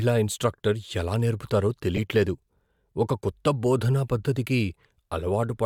Instructor ఎలా నేర్పుతారో తెలీట్లేదు. ఒక కొత్త బోధనా పద్ధతికి అలవాటు